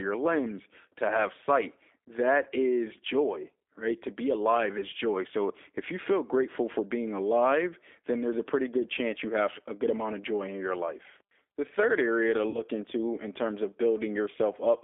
your limbs, to have sight. That is joy, right? To be alive is joy. So if you feel grateful for being alive, then there's a pretty good chance you have a good amount of joy in your life. The third area to look into in terms of building yourself up